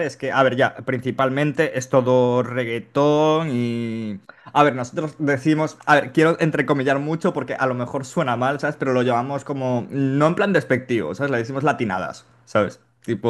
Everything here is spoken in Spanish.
es que, a ver, ya, principalmente es todo reggaetón y... A ver, nosotros decimos, a ver, quiero entrecomillar mucho porque a lo mejor suena mal, ¿sabes? Pero lo llamamos como, no en plan despectivo, ¿sabes? Le decimos latinadas, ¿sabes?